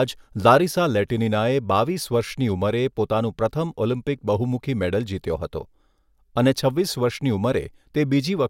Larisa લેટિનિનાએ બાવીસ વર્ષની ઉંમરે પોતાનું પ્રથમ ઓલિમ્પિક બહુમુખી મેડલ જીત્યો હતો અને છવ્વીસ વર્ષની ઉંમરે તે બીજી